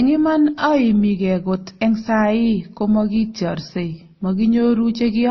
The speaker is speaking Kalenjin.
Eng iman aimigee kot eng sai komakitiorsei ,makinyoru che